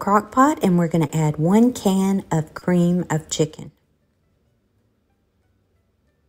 crock pot and we're going to add one can of cream of chicken.